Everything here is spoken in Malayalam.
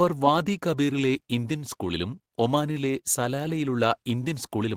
അവർ വാദി കബീറിലെ ഇന്ത്യൻ സ്കൂളിലും ഒമാനിലെ സലാലയിലുള്ള ഇന്ത്യൻ സ്കൂളിലുമാണ്